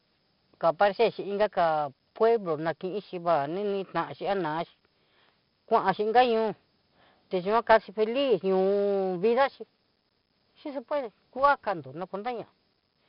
ka parxexi inga ká publo nakinxhi va'a níni tanxhi anaxhi, kuaxhi inka ñoo te ñoo kaxhi feliz ñoo vidaxi si se puede kua kando, no kon ña'a